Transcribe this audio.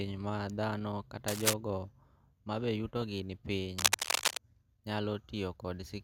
ma thano kata jogo mabe yutogi ni piny nyalo tiyo kod